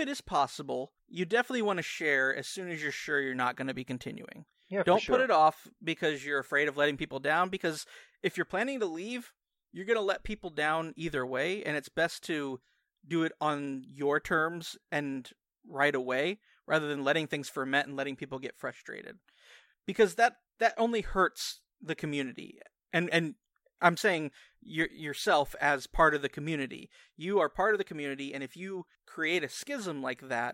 it is possible, you definitely want to share as soon as you're sure you're not going to be continuing. Yeah, Don't sure. put it off because you're afraid of letting people down because if you're planning to leave, you're going to let people down either way and it's best to do it on your terms and right away rather than letting things ferment and letting people get frustrated because that that only hurts the community and and I'm saying your, yourself as part of the community. You are part of the community, and if you create a schism like that,